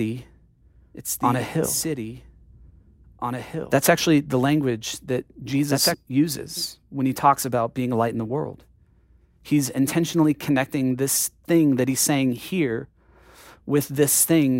it's the city on a hill. That's actually the language that Jesus uses when he talks about being a light in the world. He's intentionally connecting this thing that he's saying here with this thing